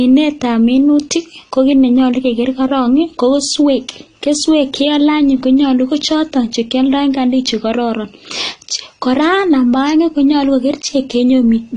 Minetab minutik kokii nenyalu kokeer korang ko keswek keswek cheiole anyun ko chotok chekeoldoi eng kantin che kororon kora namba aeng akere kole chekienyo